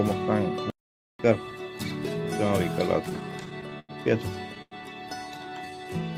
cómo están, cómo ubicar. Se van a ubicar las piezas.